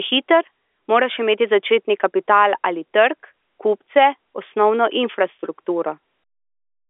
hiter, moraš imeti začetni kapital ali trg, kupce, osnovno infrastrukturo.